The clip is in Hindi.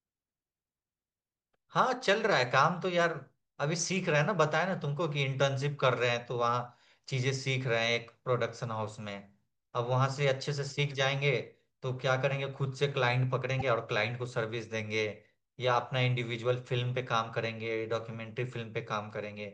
हाँ चल रहा है काम तो यार अभी सीख रहे हैं ना बताया ना तुमको कि इंटर्नशिप कर रहे हैं तो वहाँ चीजें सीख रहे हैं एक प्रोडक्शन हाउस में अब वहां से अच्छे से सीख जाएंगे तो क्या करेंगे खुद से क्लाइंट पकड़ेंगे और क्लाइंट को सर्विस देंगे या अपना इंडिविजुअल फिल्म पे काम करेंगे डॉक्यूमेंट्री फिल्म पे काम करेंगे